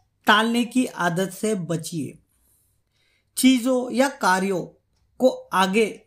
टालने की आदत से बचिए चीज़ों या कार्यों को आगे